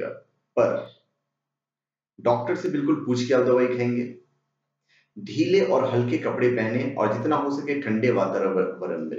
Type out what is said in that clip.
पर डॉक्टर से बिल्कुल पूछ के आप दवाई खाएंगे ढीले और हल्के कपड़े पहने और जितना हो सके ठंडे वातावरण में